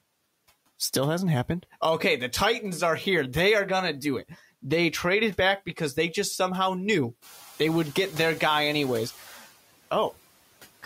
Still hasn't happened. Okay, the Titans are here. They are going to do it. They traded back because they just somehow knew they would get their guy anyways. Oh,